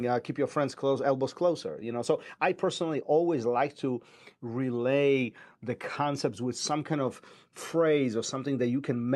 uh, keep your friends close, elbows closer, you know? So I personally always like to relay the concepts with some kind of phrase or something that you can